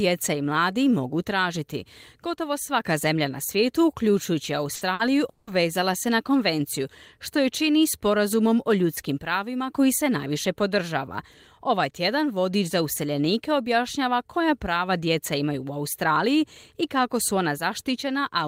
djeca i mladi mogu tražiti. Gotovo svaka zemlja na svijetu, uključujući Australiju, obvezala se na konvenciju, što je čini sporazumom o ljudskim pravima koji se najviše podržava. Ovaj tjedan vodič za useljenike objašnjava koja prava djeca imaju u Australiji i kako su ona zaštićena zaštićena